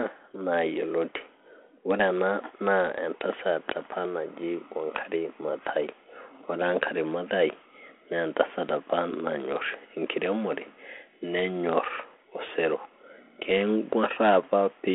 naa yioloti ore ena naa entasat apa naji Wangari maathai ore Wangari maathai naa entasat apa nanyorr enkiremore nenyorr osero keng'uaraa